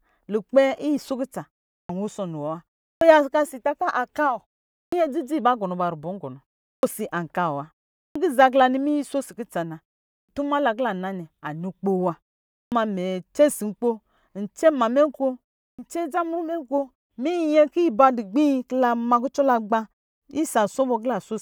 lukpɛ iso kutsa, an wusɔ ni wɔwa, ɔyaka si ki akawɔ, minyɛ dzidzi ba gɔnɔ ba rubɔ gɔnɔ osi an kawɔ wa nci za kila ni minyɛ so si kwitsa na kutuma la kila na nɛ ani kpoo wo, kuma mɛ cɛ si nko, mɛ cɛ mamɛ nko, ncɛ ja mumɛ nko, minyɛ ki badi gbii ki la ma kucɔ la ma gbā kisaso kila so a